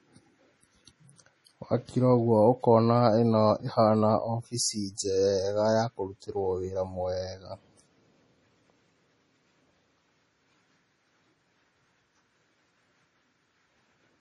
Wakira ũguo ũkona ĩno ĩhana obici njega ya kũrutĩrwo wĩra mwega.